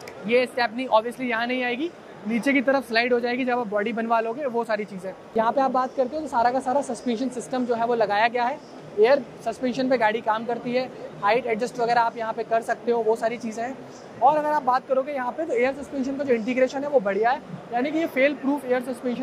ये stepney obviously यहाँ नहीं आएगी नीचे की तरफ स्लाइड हो जाएगी जब आप बॉडी बनवा लोगे वो सारी चीज़ें यहाँ पर आप बात करते हो तो सारा का सारा सस्पेंशन सिस्टम जो है वो लगाया गया है एयर सस्पेंशन पे गाड़ी काम करती है हाइट एडजस्ट वगैरह आप यहाँ पे कर सकते हो वो सारी चीज़ें हैं और अगर आप बात करोगे यहाँ पे तो एयर सस्पेंशन का जो इंटीग्रेशन है वो बढ़िया है यानी कि ये फेल प्रूफ एयर सस्पेंशन